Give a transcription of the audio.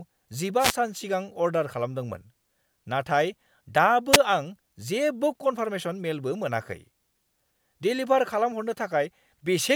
जिबा सान सिगां अर्डार खालामदोंमोन, नाथाय दाबो आं जेबो कन्फार्मेशन मेलबो मोनाखै! डेलिभार खालामहरनो थाखाय बेसे